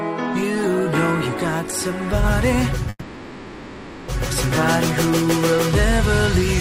You know you got somebody Somebody who will never